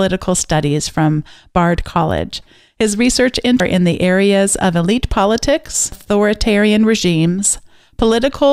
political studies from Bard College. His research interests are in the areas of elite politics, authoritarian regimes, political